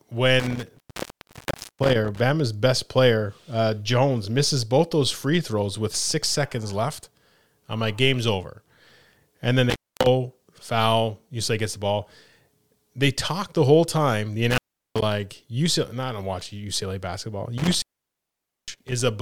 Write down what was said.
when Bama's best player, uh, Jones, misses both those free throws with six seconds left, I'm like, game's over. And then they go foul. UCLA gets the ball. They talk the whole time. The like, UCLA, not on watch UCLA basketball. is a